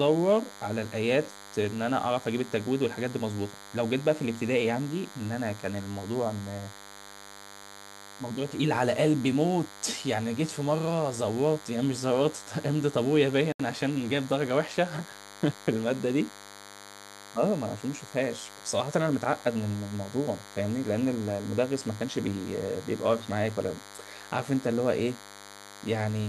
أدور على الآيات إن أنا أعرف أجيب التجويد والحاجات دي مظبوطة، لو جيت بقى في الابتدائي عندي إن أنا كان الموضوع إن موضوع تقيل على قلبي موت، يعني جيت في مرة زورت يعني مش زورت امضي أبويا باين عشان جايب درجة وحشة في المادة دي. اه ما عشان ما اشوفهاش بصراحة انا متعقد من الموضوع فاهمني لان ال- المدرس ما كانش بي... بيبقى واقف معاك ولا عارف انت اللي هو ايه